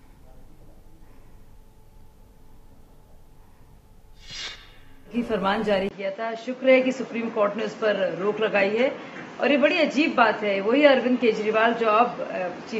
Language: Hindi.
फरमान जारी किया था शुक्र है कि सुप्रीम कोर्ट ने उस पर रोक लगाई है और ये बड़ी अजीब बात है वही अरविंद केजरीवाल जो अब चीफ